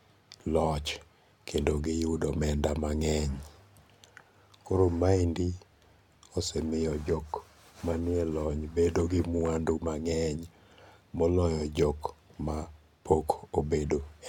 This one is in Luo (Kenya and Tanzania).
loch kendo giyudo omenda mange'ny, koro maendi osemiyo jok manielony bedo gi mwandu mange'ny moloyo jok ma ok obedo